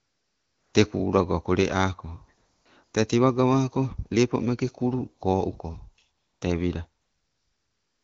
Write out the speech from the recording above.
te kulago koleako. Tee tewa gawako lepo meke kulu kouko tee wila